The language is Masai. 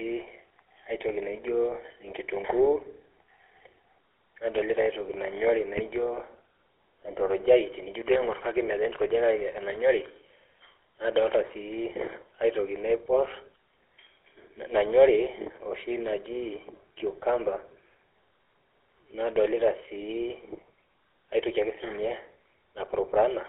aitoki naaijo kitunguu, nadolita aitoki nanyori naaijo enturujai kake mmenturujai, nadolita sii aitoki naaibor nanyori oshi naji cucumber nadolita sii aitoki ake sii ninye napurupurana